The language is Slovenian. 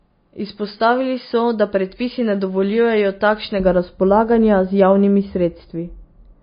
Izpostavili so, da predpisi ne dovoljujejo takšnega razpolaganja z javnimi sredstvi.